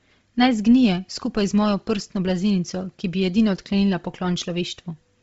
Naj zgnije, skupaj z mojo prstno blazinico, ki bi edina odklenila poklon človeštvu.